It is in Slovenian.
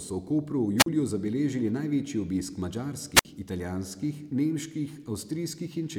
so v Kopru v juliju zabeležili največji obisk madžarskih, italijanskih, nemških, avstrijskih in